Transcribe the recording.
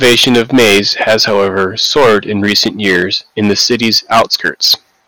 cultivation of maize has however soared in recent years in the city's outskirts.